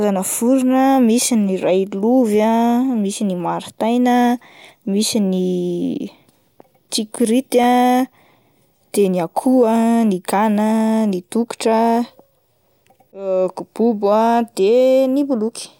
vorona misy ny railovy ah, misy ny mariataina ah, misy ny tsikirity ah, de ny akoho ah, ny gana, ny dokotra kobobo ah de ny boloky.